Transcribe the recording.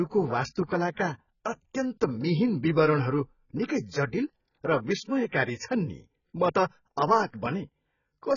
वास्तुकलाका अत्यन्त मिहीन विवरणहरू निकै जटिल र विस्मयकारी छन् नि म त अवाक बनेँ।